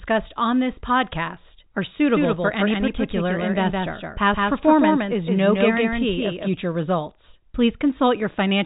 discussed on this podcast are suitable for any particular investor. Past performance is no guarantee of future results. Please consult your financial